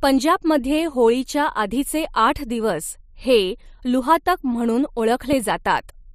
पंजाबमध्ये होळीच्या आधीचे आठ दिवस हे 'लुहातक' म्हणून ओळखले जातात.